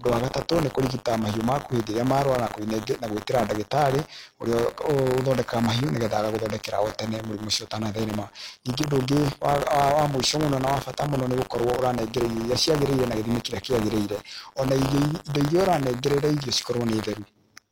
ũndũ wagatatũ nĩ kũrigita mahiũ maku hĩndĩ ĩrĩa ma rwara na gwĩtĩra ndagĩtarĩ ũrĩa ũthondekaga mahiũ nĩgetha agagũthondekera o tene mũrimũ ũcio ũtana therema ningĩ ũndũ ũngĩ wa mũico mũno ma wabata nĩgũkorwo ũranengera irio iria cia gĩrĩire na gĩthimi kĩrĩa kĩagĩrĩire ona indo iria oranengereria irio cikorwo nĩ theru